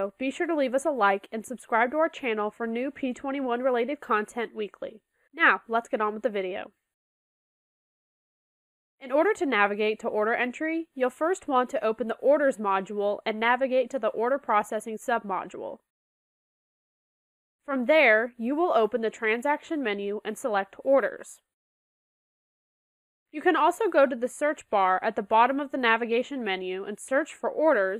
be sure to leave us a like and subscribe to our channel for new P21 related content weekly. Now, let's get on with the video. In order to navigate to order entry, you'll first want to open the Orders module and navigate to the Order Processing submodule. From there, you will open the Transaction menu and select Orders. You can also go to the search bar at the bottom of the navigation menu and search for Orders